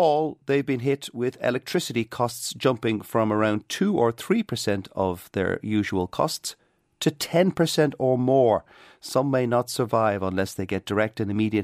all, they've been hit with electricity costs jumping from around 2 or 3% of their usual costs to 10% or more. Some may not survive unless they get direct and immediate